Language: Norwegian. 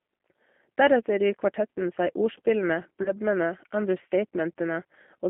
Deretter gir kvartetten seg ordspillene, blødmene, understatementene og